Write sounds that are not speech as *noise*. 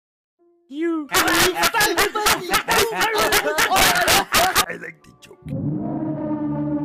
You. *laughs* I like the joke.